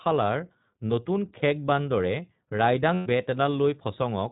পাঠশালাৰ নতুন খেক বান্দৰে ৰাইডাং বেত এডাল লৈ ফচঙক